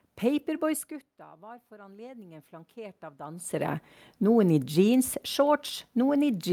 Paperboys-gutta var for anledningen flankert av dansere, noen i jeans-shorts, noen i